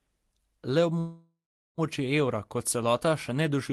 Le območje evra, kot celota, še ne